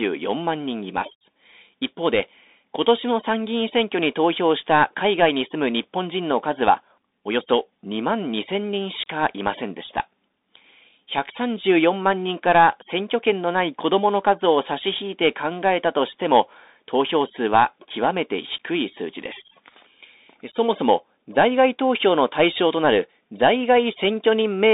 万人います。一方で、今年の参議院選挙に投票した海外に住む日本人の数はおよそ2万2000人しかいませんでした。134万人から選挙権のない子供の数を差し引いて考えたとしても、投票数は極めて低い数字です。そもそも在外投票の対象となる在外選挙人名